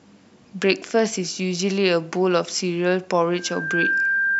breakfast is usually a bowl of cereal porridge or bread